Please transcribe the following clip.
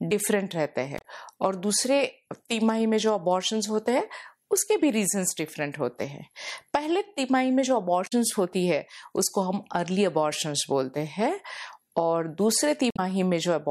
different रहते हैं और दूसरे तिमाही में जो अबॉर्शन होते हैं उसके भी रीजंस डिफरेंट होते हैं पहले तिमाही में जो अबॉर्शंस होती है उसको हम अर्ली अबॉर्शंस बोलते हैं और दूसरे तिमाही में जो